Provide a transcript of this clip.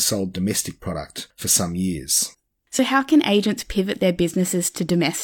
sold domestic product for some years. So how can agents pivot their businesses to domestic